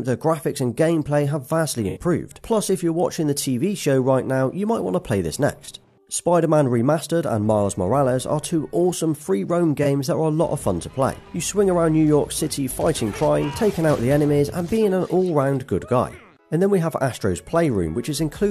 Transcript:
the graphics and gameplay have vastly improved. Plus, if you're watching the TV show right now, you might want to play this next. Spider Man Remastered and Miles Morales are two awesome free roam games that are a lot of fun to play. You swing around New York City fighting crime, taking out the enemies, and being an all round good guy. And then we have Astro's Playroom, which is included